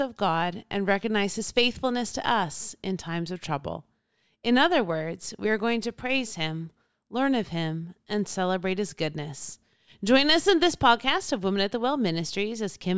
of God and recognize His faithfulness to us in times of trouble. In other words, we are going to praise Him, learn of Him, and celebrate His goodness. Join us in this podcast of Women at the Well Ministries as Kim